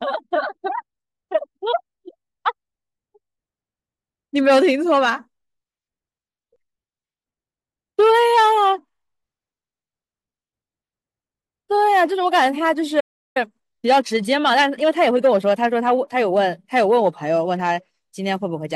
你没有听错吧？啊！对呀，就是我感觉他就是比较直接嘛，但是因为他也会跟我说，他说他问他有问他有问我朋友，问他今天会不会回家，